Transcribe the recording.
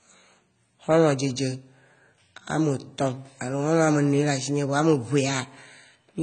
xɔlɔ̃dzedze ame tsɔ alo xɔlɔ̃ ame nĩ ye lé asinyĩ. vɔa ame vea, mí